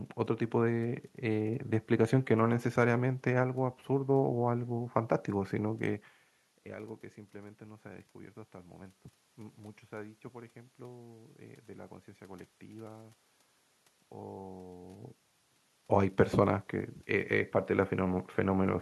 otro tipo de, eh, de explicación que no necesariamente algo absurdo o algo fantástico, sino que es algo que simplemente no se ha descubierto hasta el momento. M- Mucho se ha dicho, por ejemplo, eh, de la conciencia colectiva o, o hay personas que eh, es parte de la fenomo- fenomenología